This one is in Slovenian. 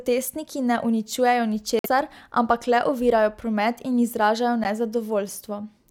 Protestniki ne uničujejo ničesar, ampak le ovirajo promet in izražajo nezadovoljstvo.